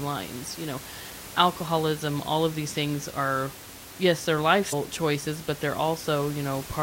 lines you know alcoholism all of these things are yes they're lifestyle choices but they're also you know part